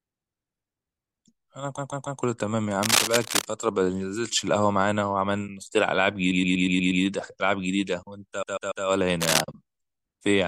انا كله تمام يا عم انت بقالك فترة ما نزلتش القهوة معانا وعمال نخترع العاب جديدة العاب جديدة وانت ولا هنا يا عم في إيه يا